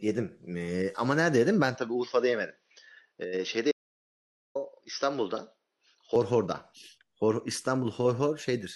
yedim. E, ama nerede yedim? Ben tabii Urfa'da yemedim. Ee, şeydeydim. o? İstanbul'da. Horhor'da. Hor, İstanbul Horhor şeydir.